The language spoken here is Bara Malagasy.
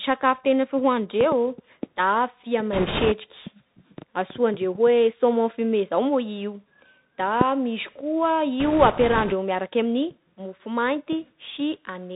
sakafo tena fihohanindreo da fia maimby setriky antsoandreo hoe saumon fumé izao moa i io. Da misy koa io ampiarahandreo miaraky amin'ny mofo mainty sy aneta